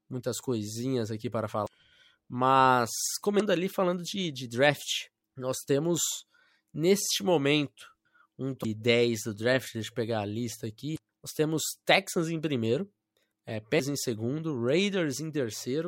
muitas coisinhas aqui para falar, mas começando ali falando de, de draft, nós temos neste momento um 10 do draft, deixa eu pegar a lista aqui. Nós temos Texans em primeiro, é, Panthers em segundo, Raiders em terceiro,